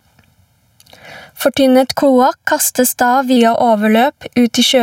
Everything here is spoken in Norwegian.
Fortynnet kloakk kastes da via overløp ut i